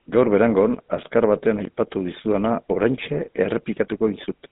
Gaur Berangon azkar batean aipatu dizudana oraintxe errepikatuko dizut.